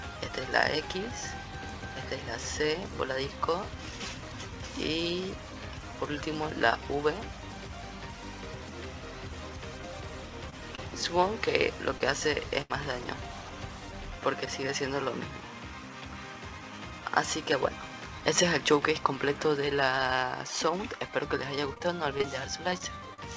Esta es la X. Esta es la C, bola disco. Y por último la V. Supongo que lo que hace es más daño. Porque sigue siendo lo mismo. Así que bueno. Ese es el showcase completo de la Sound. Espero que les haya gustado. No olviden dejar su like,